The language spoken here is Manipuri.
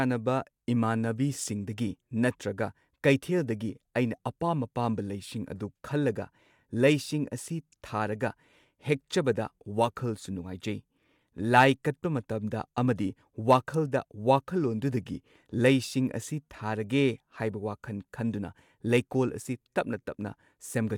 ꯆꯥꯟꯅꯕ ꯏꯃꯥꯟꯅꯕꯤꯁꯤꯡꯗꯒꯤ ꯅꯠꯇ꯭ꯔꯒ ꯀꯩꯊꯦꯜꯗꯒꯤ ꯑꯩꯅ ꯑꯄꯥꯝ ꯑꯄꯥꯝꯕ ꯂꯩꯁꯤꯡ ꯑꯗꯨ ꯈꯜꯂꯒ ꯂꯩꯁꯤꯡ ꯑꯁꯤ ꯊꯥꯔꯒ ꯍꯦꯛꯆꯕꯗ ꯋꯥꯈꯜꯁꯨ ꯅꯨꯡꯉꯥꯏꯖꯩ꯫ ꯂꯥꯏ ꯀꯠꯄ ꯃꯇꯝꯗ ꯑꯃꯗꯤ ꯋꯥꯈꯜꯗ ꯋꯥꯈꯜꯂꯣꯟꯗꯨꯗꯒꯤ ꯂꯩꯁꯤꯡ ꯑꯁꯤ ꯊꯥꯔꯒꯦ ꯍꯥꯏꯕ ꯋꯥꯈꯟ ꯈꯟꯗꯨꯅ ꯂꯩꯀꯣꯜ ꯑꯁꯤ ꯇꯞꯅ ꯇꯞꯅ